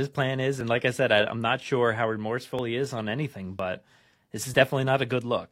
his plan is, and like I said, I, am not sure how remorseful he is on anything. But this is definitely not a good look.